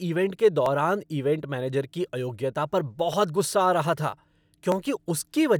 event के दौरान event manager की अयोग्यता पर बहुत गुस्सा आ रहा था क्योंकि उसकी वजह